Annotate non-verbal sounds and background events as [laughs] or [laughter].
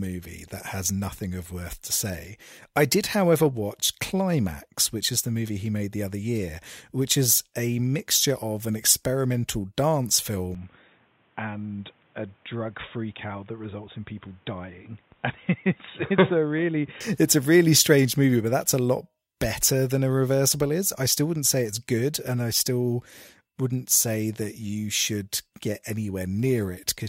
movie that has nothing of worth to say. I did, however, watch Climax, which is the movie he made the other year, which is a mixture of an experimental dance film and a drug freak out that results in people dying. [laughs] And it's it's a really it's a really strange movie, but that's a lot better than Irreversible is. I still wouldn't say it's good, and I still wouldn't say that you should get anywhere near it because